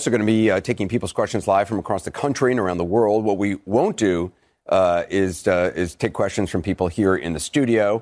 going to be uh, taking people's questions live from across the country and around the world. What we won't do uh, is uh, is take questions from people here in the studio.